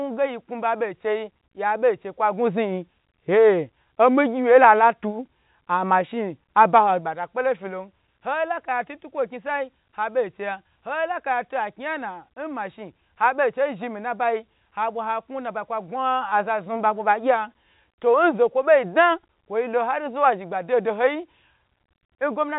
knu ge ye knu ba be g cheyi ya be che kwa gan zun yin hye omigyi aye kwo la latu amashi aboho ba ta kpele filon nkolakaya tu tukwo n knisaya ha be cheyi nho lakayatu akni yi na n mashi ha be chei n zhni min bayi aka nabayi kwa gna a za zni ba bwa ba gya to n zokwo bo dna ko lo ar zuwa zhigba dodoyi ngomah